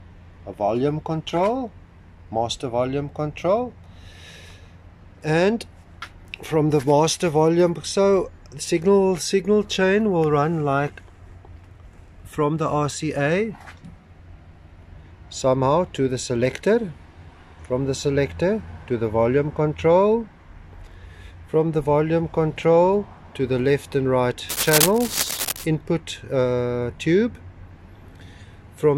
a volume control, master volume control, and from the master volume so signal signal chain will run like from the RCA somehow to the selector from the selector to the volume control from the volume control to the left and right channels input uh, tube from